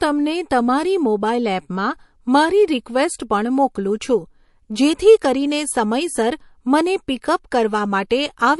તમને તમારી મોબાઈલ ઍપમાં મારી રિકવેસ્ટ પણ મોકલું છું જેથી કરીને સમયસર મને પિકઅપ કરવા માટે આવી